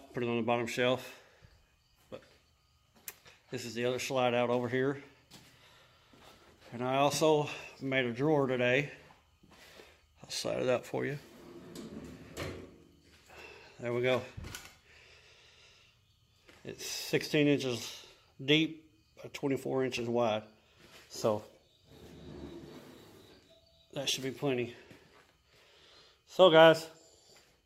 put it on the bottom shelf. But this is the other slide out over here. And I also made a drawer today. I'll slide it out for you. There we go. It's 16 inches deep, 24 inches wide. So that should be plenty. So guys,